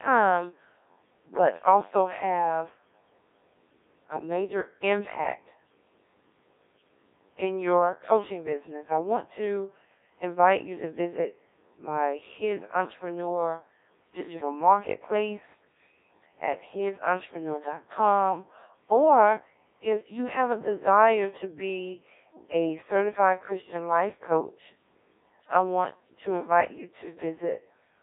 time, but also have a major impact in your coaching business, I want to invite you to visit my His Entrepreneur digital marketplace at hisentrepreneur.com. Or if you have a desire to be a certified Christian life coach, I want to invite you to visit